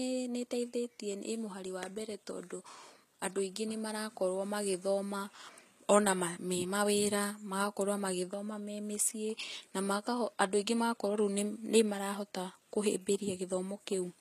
nĩ ĩteithĩtie, ĩ mũhari wa mbere tondũ, andũ aingĩ nĩ marakorwo magĩthoma ona me mawĩra, magakorwo magĩthoma me mĩciĩ, na makahota andũ aingĩ magakorwo rĩu nĩ marahota kũhĩmbĩria gĩthomo kĩu